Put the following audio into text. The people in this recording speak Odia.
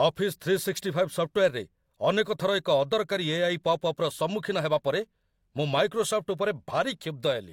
ଅଫିସ 365 ସଫ୍ଟୱେର୍‌‌ରେ ଅନେକ ଥର ଏକ ଅଦରକାରୀ ଏ.ଆଇ. ପପ୍‌ଅପ୍‌ର ସମ୍ମୁଖୀନ ହେବା ପରେ ମୁଁ ମାଇକ୍ରୋସଫ୍ଟ ଉପରେ ଭାରି କ୍ଷୁବ୍ଧ ହେଲି।